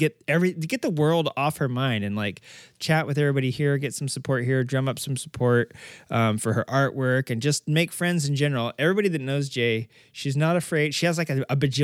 get every get the world off her mind, and like chat with everybody here, get some support here, drum up some support um, for her artwork, and just make friends in general. Everybody that knows Jay, she's not afraid. She has like a, a bajillion